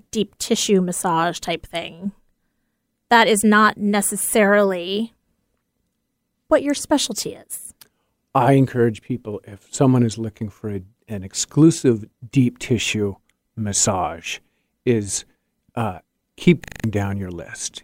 deep tissue massage type thing, that is not necessarily what your specialty is. I encourage people if someone is looking for a, an exclusive deep tissue massage, is uh, keep going down your list.